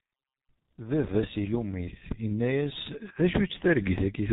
Baba-s ilumm-it, inna-as: D acu-tt targit-agi i